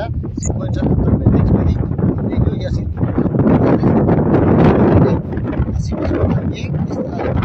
se encuentra totalmente también está